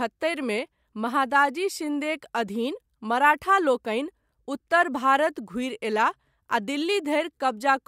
एकहत्तरि मे महादाजी शिन्देक अधीन मराठा लोकनि उत्तर भारत घुरि अयलाह आ दिल्ली धरि कब्जा